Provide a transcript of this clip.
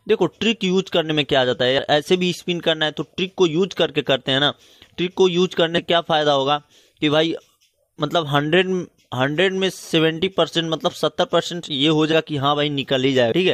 देखो trick use करने में क्या आ जाता है यार ऐसे भी स्पिन करना है तो ट्रिक को यूज करके करते हैं ना ट्रिक को यूज करने क्या फ़ायदा होगा कि भाई मतलब हंड्रेड हंड्रेड में सेवेंटी परसेंट मतलब सत्तर परसेंट ये हो जाएगा कि हाँ भाई निकल ही जाएगा ठीक है